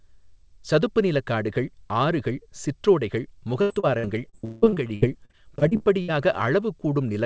சதுப்பு நிலக் காடுகள், ஆறுகள், சிற்றோடைகள், முகத்துவாரங்கள், உப்பங்கழிகள், படிப்படியாகக் அளவு கூடும்